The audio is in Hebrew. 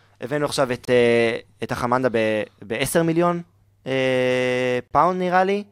הבאנו עכשיו את, אה, את החמנדה ב-10 מיליון אה, פאונד נראה לי,